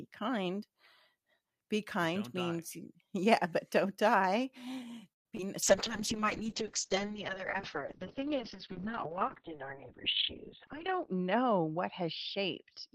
kind be kind don't means die. yeah but don't die be, sometimes you might need to extend the other effort the thing is is we've not walked in our neighbor's shoes i don't know what has shaped